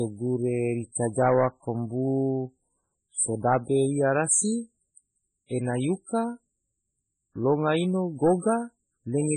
sogure rica jawa kambu so dabe iya rasi ena yuka longa ino goga lenge